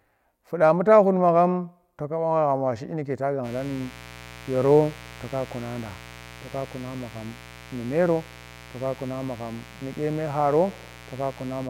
fuda buta ghut magham bu magham washi dyinnuke ta ganga da ni yoro to ka kuma magham nu mero to kuma magham nu dyin me kharo toka kuna